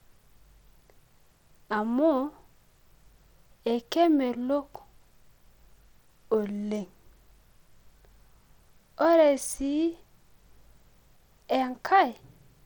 amu ekemelok oleng ore si enkae